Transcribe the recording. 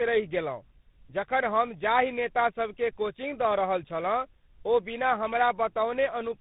रहि गेलहुँ जखन हम जाहि नेतासभकेँ कोचिङ्ग दऽ रहल छलहुँ ओ बिना हमरा बतओने